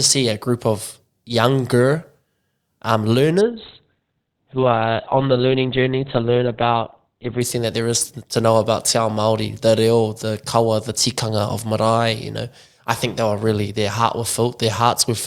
see a group of younger um, learners who are on the learning journey to learn about everything that there is to know about Te Māori, the reo, the kawa, the tikanga of marae, you know. I think they were really, their heart were filled, their hearts were